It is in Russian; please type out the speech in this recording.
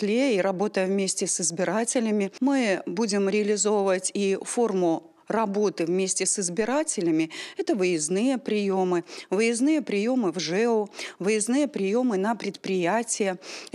числе и работая вместе с избирателями. Мы будем реализовывать и форму работы вместе с избирателями – это выездные приемы, выездные приемы в ЖЭО, выездные приемы на предприятия.